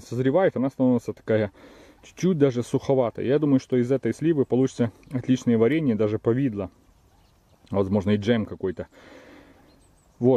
созревает, она становится такая чуть-чуть даже суховатая. Я думаю, что из этой сливы получится отличное варенье, даже повидло. Возможно, и джем какой-то. Вот.